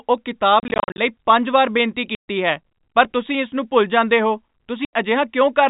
ਉਹ ਕਿਤਾਬ ਲਿਆਉਣ ਲਈ ਪੰਜ ਵਾਰ ਬੇਨਤੀ ਕੀਤੀ ਹੈ ਪਰ ਤੁਸੀਂ ਇਸ ਨੂੰ ਭੁੱਲ ਜਾਂਦੇ ਹੋ, ਤੁਸੀਂ ਅਜਿਹਾ ਕਿਉਂ ਕਰ